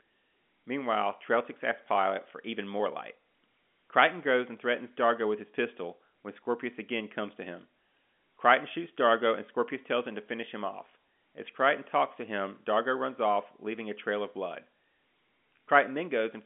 Meanwhile, T'raltixx asks Pilot for even more light. Crichton goes and threatens D'Argo with his pistol when Scorpius again comes to him. Crichton shoots D'Argo and Scorpius tells him to finish him off. As Crichton talks to him, D'Argo runs off, leaving a trail of blood. Crichton then goes and